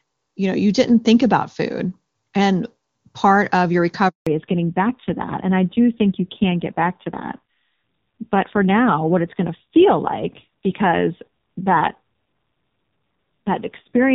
you know, you didn't think about food. And part of your recovery is getting back to that. And I do think you can get back to that. But for now, what it's going to feel like, because that that experience